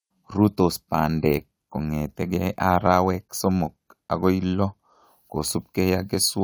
Rurtos bandek kong'ete arawek somok agoi lo kosubkei ak keswot